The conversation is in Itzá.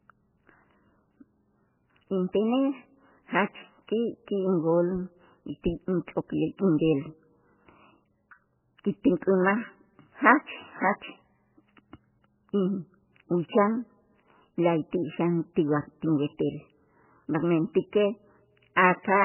Intenej jach ki' ki' inwool tintz'o'k inb'el ki tink'ämaj jach jach inwicham la'ayti' xan tiwa tinwetel, mentäkej ak'aax